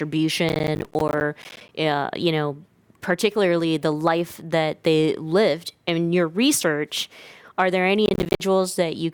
contribution or, uh, you know, particularly the life that they lived. In your research, are there any individuals that you